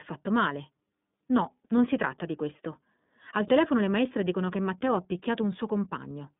fatto male. No, non si tratta di questo. Al telefono le maestre dicono che Matteo ha picchiato un suo compagno.